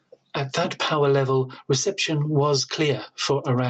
At that power level, reception was clear for